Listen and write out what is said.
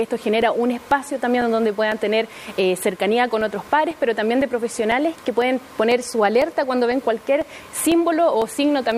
esto genera un espacio también donde puedan tener eh, cercanía con otros pares, pero también de profesionales que pueden poner su alerta cuando ven cualquier símbolo o signo también